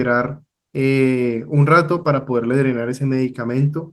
esperar eh, un rato para poderle drenar ese medicamento